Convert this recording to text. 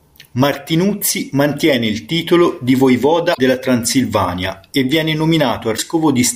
Martinuzzi mantiene il titolo di voivoda della Transilvania e viene nominato arcivescovo di